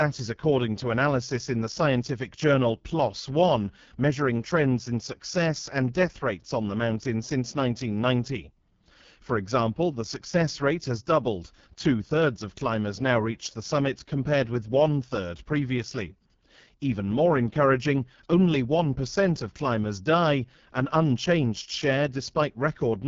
that is according to analysis in the scientific journal PLOS One, measuring trends in success and death rates on the mountain since 1990. For example, the success rate has doubled. Two thirds of climbers now reach the summit compared with one third previously. Even more encouraging, only 1% of climbers die, an unchanged share despite record